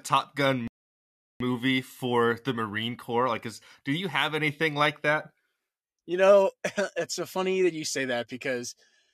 Top Gun movie for the Marine Corps? Like, is do you have anything like that? You know, it's so funny that you say that because